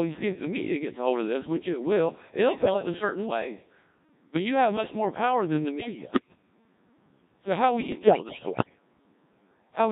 You see, if the media gets a hold of this, which it will, it'll tell it in a certain way. But you have much more power than the media. So, how will you tell the story? How will